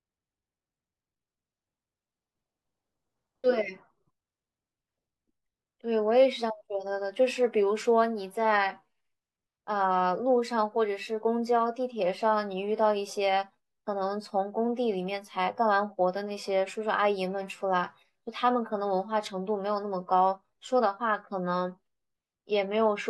对。对，我也是这样觉得的。就是比如说你在啊、路上或者是公交、地铁上，你遇到一些可能从工地里面才干完活的那些叔叔阿姨们出来，就他们可能文化程度没有那么高，说的话可能也没有